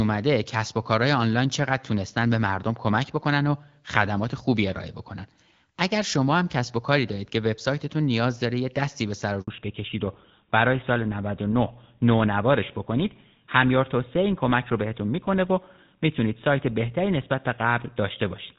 اومده کسب و کارهای آنلاین چقدر تونستن به مردم کمک بکنن و خدمات خوبی ارائه بکنن اگر شما هم کسب و کاری دارید که وبسایتتون نیاز داره یه دستی به سر و روش بکشید و برای سال 99 نونوارش بکنید همیار توسعه این کمک رو بهتون میکنه و میتونید سایت بهتری نسبت به قبل داشته باشید